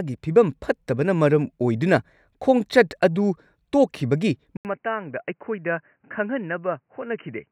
ꯐꯤꯕꯝ ꯐꯠꯇꯕꯅ ꯃꯔꯝ ꯑꯣꯏꯗꯨꯅ ꯈꯣꯡꯆꯠ ꯑꯗꯨ ꯇꯣꯛꯈꯤꯕꯒꯤ ꯃꯇꯥꯡꯗ ꯑꯩꯈꯣꯏꯗ ꯈꯪꯍꯟꯅꯕ ꯍꯣꯠꯅꯈꯤꯗꯦ꯫